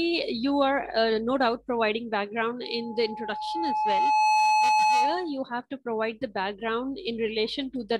you are uh, no doubt providing background in the introduction as well, but here you have to provide the background in relation to the